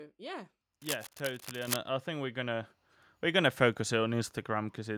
yeah. Yeah, totally. And I think we're gonna we're gonna focus on Instagram because it